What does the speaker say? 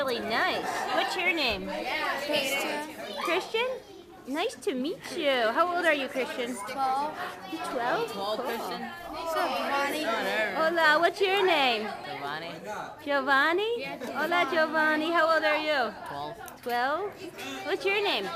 really nice. What's your name? Christian. Christian? Nice to meet you. How old are you, Christian? 12. 12? 12, cool. Christian. Giovanni. Hola, what's your name? Giovanni. Giovanni? Hola, Giovanni. How old are you? 12. 12? What's your name?